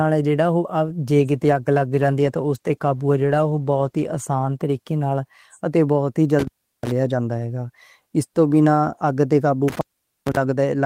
جڑی آگ لگدی اے اوہدے نال ہوش تے قابو پانا بہت آسانی نال ہو جاندا۔ ایس توں بینا آگ تے قابو لگدا کہ